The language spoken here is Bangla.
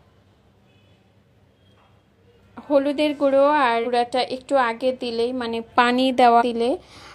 হলুদের গুঁড়ো আর গুঁড়াটা একটু আগে দিলেই মানে পানি দেওয়ার দিলে